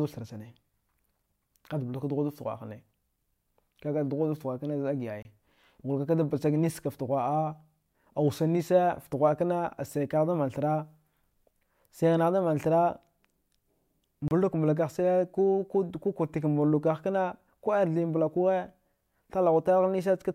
thrachane, kada blawudka dughudaft ghwa. a hne kaga dghuwudaft ghwaɗ kana zɗa giɗa ai ghulakakda basag nisschka ftaghuwa. a awusa nisa fta ghwa. akana saikaghda manthra saighnagh da manthra mbaldukambla kagh ku. kukwartik mbaldu kagh kna ko ɗarithiɗ mblakuwa talarghutalagh nisa ska